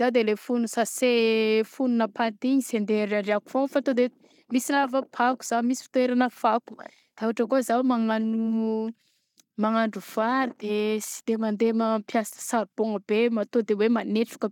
za de le fonony sase, fonona paty igny sy andeha ariariako foagnany fa to de misy lava-pako za misy fitoeragna fako de ôhatra ko za magnano magnandro vary de sy de mandeha mampiasa saribogna be ma- to de hoe manetroka